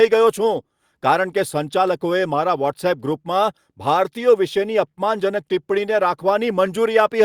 થઈ ગયો છું, કારણ કે સંચાલકોએ મારા વ્હોટ્સઅપ ગ્રુપમાં ભારતીયો વિશેની અપમાનજનક ટિપ્પણીને રાખવાની મંજૂરી આપી